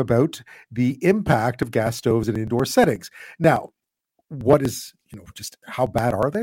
about the impact of gas stoves in indoor settings. Now, what is you know, just how bad are they?